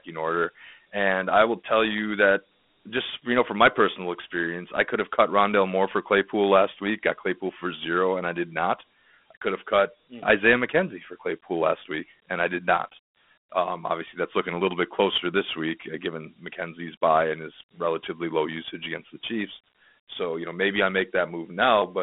order? And I will tell you that just you know from my personal experience, I could have cut Rondale Moore for Claypool last week, got Claypool for zero, and I did not. I could have cut mm-hmm. Isaiah McKenzie for Claypool last week, and I did not. Um, obviously, that's looking a little bit closer this week, uh, given McKenzie's bye and his hmm. relatively low usage against the Chiefs. So you know maybe I make that move now, but